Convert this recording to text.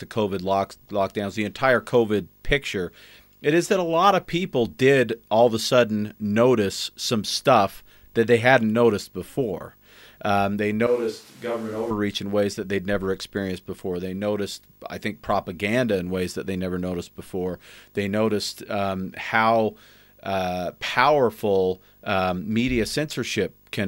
the COVID lock, lockdowns, the entire COVID picture, it is that a lot of people did all of a sudden notice some stuff that they hadn't noticed before. Um, they noticed government overreach in ways that they'd never experienced before. They noticed, I think, propaganda in ways that they never noticed before. They noticed um, how uh, powerful um, media censorship can